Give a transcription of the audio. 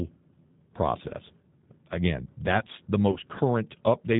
process again, that's the most current updated